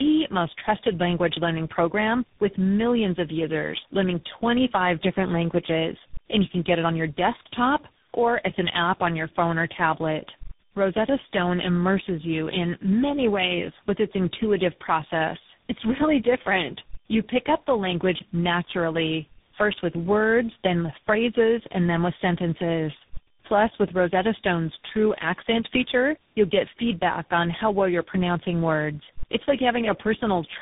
most trusted language learning program with millions of users learning 25 different languages, and you can get it on your desktop or as an app on your phone or tablet. Rosetta Stone immerses you in many ways with its intuitive process. It's really different. You pick up the language naturally first with words, then with phrases, and then with sentences. Plus, with Rosetta Stone's true accent feature, you'll get feedback on how well you're pronouncing words. It's like having a personal